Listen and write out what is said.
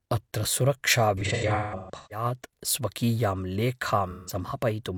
अत्र सुरक्षाविषयाणां भयात् स्वकीयां लेखां समापयितुम्